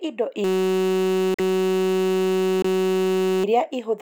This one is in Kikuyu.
Indo iria